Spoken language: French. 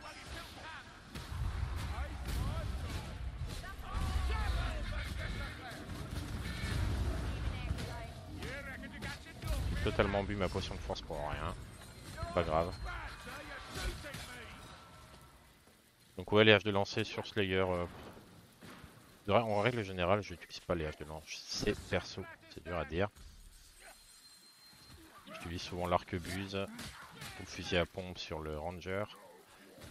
totalement bu ma potion de force pour rien pas grave. Donc ouais, les haches de lancer sur Slayer. Euh, en règle générale, je n'utilise pas les haches de lancer. C'est perso, c'est dur à dire. J'utilise souvent l'arquebuse ou le fusil à pompe sur le ranger.